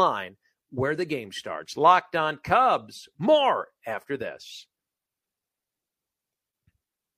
online where the game starts. Locked on Cubs. More after this.